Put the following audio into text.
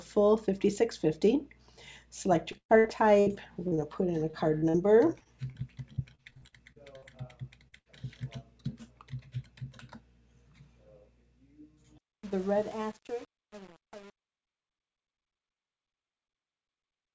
full 5650. Select your card type. We're going to put in a card number. The red asterisks are the required fields. And also if you did have a